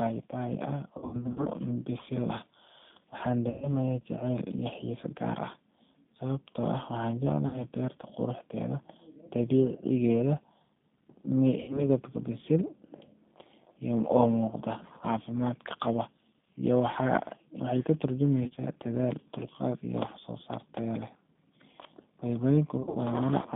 paypay ah oo miro bisil leh, waxaan dareemaa jacayl iyo xiise gaar ah. Sababta aan u jeclahay beertan waa quruxdeeda dabiiciga ah, midhaha bisil ee u muuqda caafimaad qaba, iyo waxa ay ka tarjumayso dadaal, dulqaad iyo waxsoosaar miro dhalay. paypaydu waa miro